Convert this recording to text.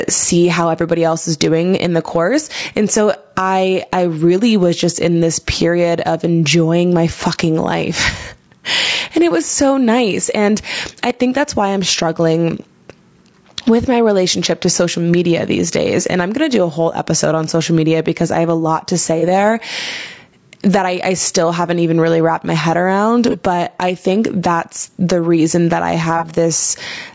see how everybody else is doing in the course. And so I I really was just in this period of enjoying my fucking life. and it was so nice and I think that's why I'm struggling with my relationship to social media these days. And I'm going to do a whole episode on social media because I have a lot to say there that I, I still haven't even really wrapped my head around. But I think that's the reason that I have this